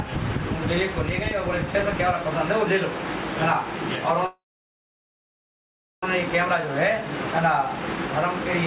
विवेक को ले गए और बोले अच्छे से कैमरा पसंद है वो ले लो है ना और उन्होंने ये कैमरा जो है है ना धर्म के